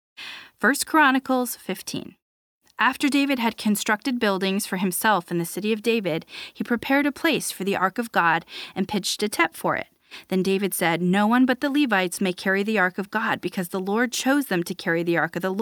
1 Chronicles 15. After David had constructed buildings for himself in the city of David, he prepared a place for the ark of God and pitched a tent for it. Then David said, No one but the Levites may carry the ark of God, because the Lord chose them to carry the ark of the